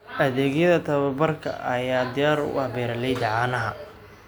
Adeegyada tababarka ayaa diyaar u ah beeralayda caanaha.